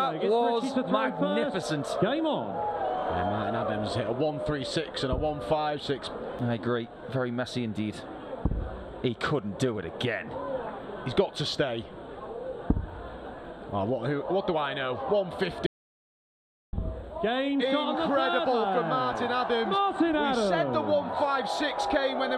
that was magnificent. First. Game on. And Martin Adams hit a 136 and a 156. I agree. Very messy indeed. He couldn't do it again. He's got to stay. Oh, what, who, what do I know? 150. Game Incredible from Martin Adams. Martin Adams. We said the 156 came when there